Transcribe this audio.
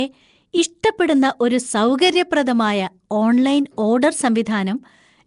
ഇഷ്ടപ്പെടുന്ന ഒരു സൗകര്യപ്രദമായ ഓൺലൈൻ ഓഡർ സംവിധാനം